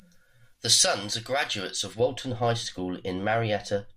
The sons are graduates of Walton High School in Marietta,